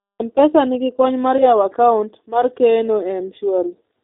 mpesa nigi kony mar yawo account mar keno e mshwari